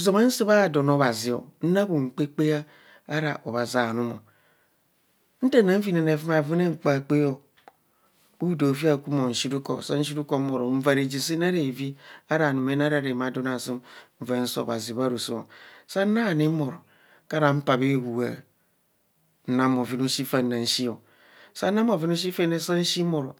ozama nsạạ bhadon obhazi o na bhu kpakpaa ara obhazi anum nta naa vinene evumavum re nkpakpaa o bhudee aofi akwum nshi ruku saa shii ruko san bhoro nvaa reje saan re reevi ara numene ara roma adom asuum nvaa saa obhazi bharoso saa nani mbhoro karan paa bhewua nan bhoven aoshi fan na shii o, saanang bhoven aashii fanne shii mbore